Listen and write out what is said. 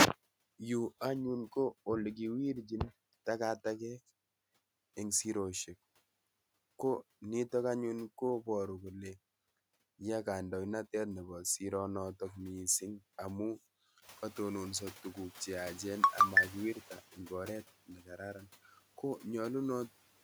Chu anyun ko olekiwirchin takatakek, en siroisiek, ko nittok anyun koboru kole yaah kandoinatet Nebo siroini missing, amun kotononsoo tuguuk che yaachen komakiwirtaa eng oret nakeraaran. Konyolunot